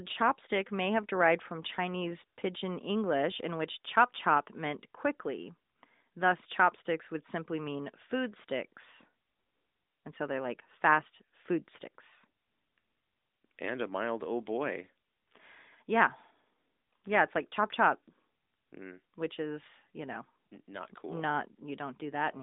chopstick may have derived from Chinese Pidgin English, in which chop chop meant quickly. Thus, chopsticks would simply mean food sticks. And so they're like fast food sticks. And a mild oh boy. Yeah. Yeah, it's like chop chop, mm. which is, you know, N- not cool. Not, you don't do that